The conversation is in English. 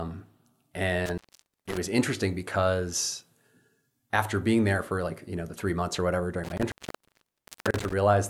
and was interesting because after being there for like you know the three months or whatever during realize